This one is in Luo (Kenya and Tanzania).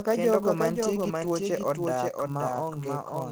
Kendo kaka jogo mantie gi tuoche odak maonge kony.